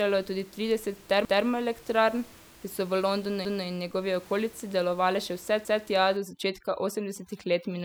tudi trideset termoelektrarn, ki so v Londonu in njegovi okolici delovale še vse tja do začetka osemdesetih let minulega stoletja.